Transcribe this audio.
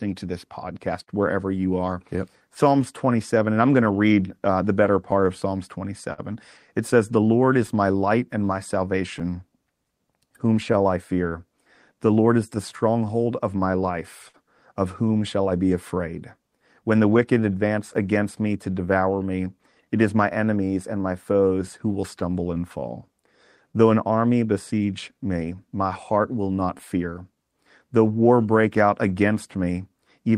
to this podcast, wherever you are. Yep. Psalms 27, and I'm going to read uh, the better part of Psalms 27. It says, The Lord is my light and my salvation. Whom shall I fear? The Lord is the stronghold of my life. Of whom shall I be afraid? When the wicked advance against me to devour me, it is my enemies and my foes who will stumble and fall. Though an army besiege me, my heart will not fear. Though war break out against me,